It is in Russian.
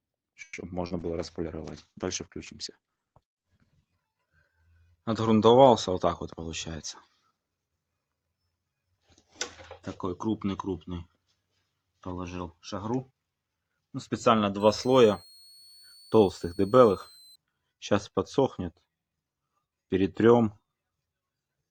чтобы можно было располировать. Дальше включимся. Отгрунтовался вот так вот получается. Такой крупный-крупный положил шагру. Ну, специально два слоя толстых, дебелых. Сейчас подсохнет. Перетрем.